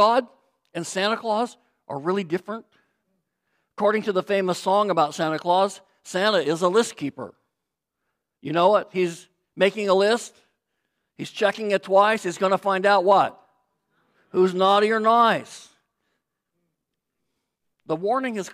God and Santa Claus are really different According to the famous song about Santa Claus, Santa is a list keeper. You know what? He's making a list, he's checking it twice, he's going to find out what? Who's naughty or nice. The warning is